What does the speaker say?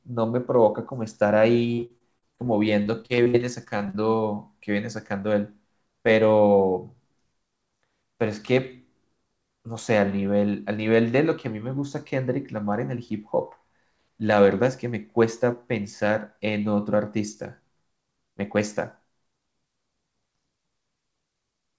no me provoca como estar ahí, como viendo qué viene sacando, qué viene sacando él, pero, pero es que, no sé, al nivel, al nivel de lo que a mí me gusta Kendrick Lamar en el hip hop, la verdad es que me cuesta pensar en otro artista, me cuesta.